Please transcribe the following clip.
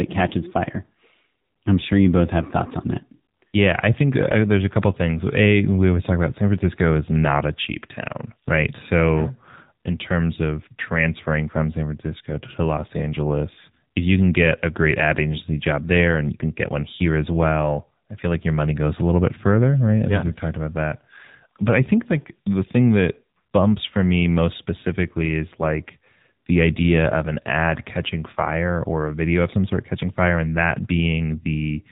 that catches fire? I'm sure you both have thoughts on that. Yeah, I think uh, there's a couple things. A, we always talk about San Francisco is not a cheap town, right? So, sure. in terms of transferring from San Francisco to Los Angeles, if you can get a great ad agency job there and you can get one here as well, I feel like your money goes a little bit further, right? I yeah. we've talked about that. But I think like the thing that bumps for me most specifically is like the idea of an ad catching fire or a video of some sort catching fire and that being the